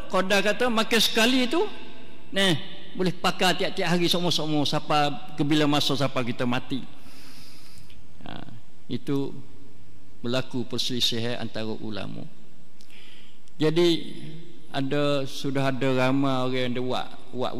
qada kata makan sekali itu nah boleh pakai tiap-tiap hari semua-semua siapa kebila masa siapa kita mati. Ha. itu berlaku perselisihan antara ulama. Jadi ada sudah ada ramai orang yang buat buat